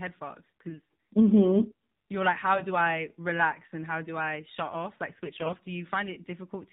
head fuck because mm-hmm. you're like, how do I relax and how do I shut off, like switch off? Do you find it difficult to